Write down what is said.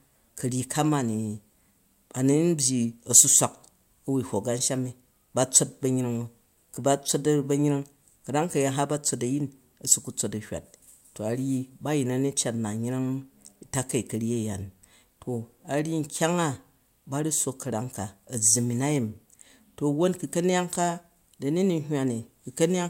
ka̱ryi ka ma ni a nun nbyi a̱suswak wui hok a̱nsham ni. Ba tsot banyring o? Ku ba tsof ba̱nyring ka̱ram ka̱yaan batsot a̱yin a̱su ku tsot a hywat, to a ryi ɓa a̱yin nu a nu cat nat yreng u takai ka̱ryi a̱ya ni. A̱ ryi nkyang a ba fu sook ka̱ram ka a̱ zzum niu na yemi. Won ku ka̱neyang ka, dani nin hywo ni ku̱ ka̱neyang